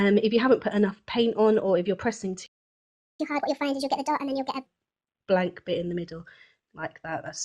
Um, if you haven't put enough paint on or if you're pressing too hard, what you'll find is you'll get the dot and then you'll get a blank bit in the middle like that. That's